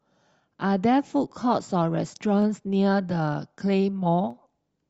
are there food courts or restaurants near The Claymore